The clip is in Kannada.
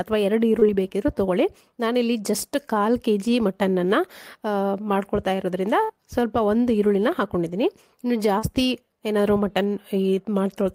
ಅಥವಾ ಎರಡು ಈರುಳ್ಳಿ ಬೇಕಿದ್ರೂ ತೊಗೊಳ್ಳಿ ನಾನಿಲ್ಲಿ ಜಸ್ಟ್ ಕಾಲು ಕೆ ಜಿ ಮಟನನ್ನು ಮಾಡ್ಕೊಳ್ತಾ ಇರೋದ್ರಿಂದ ಸ್ವಲ್ಪ ಒಂದು ಈರುಳ್ಳಿನ ಹಾಕ್ಕೊಂಡಿದ್ದೀನಿ ಇನ್ನು ಜಾಸ್ತಿ ಏನಾದರೂ ಮಟನ್ ಇದು ಮಾಡ್ತೊ